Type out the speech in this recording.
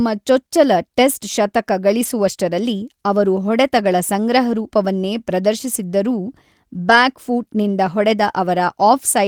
ಚೊಚ್ಚಲ ಟೆಸ್ಟ್ ಶತಕ ಗಳಿಸುವಷ್ಟರಲ್ಲಿ ಅವರು ಹೊಡೆತಗಳ ಸಂಗ್ರಹರೂಪವನ್ನೇ ಪ್ರದರ್ಶಿಸಿದ್ದರೂ, ಬ್ಯಾಕ್‌ ಫೂಟ್‌ ನಿಂದ ಹೊಡೆದ ಅವರ ಆಫ್-ಸೈಡ್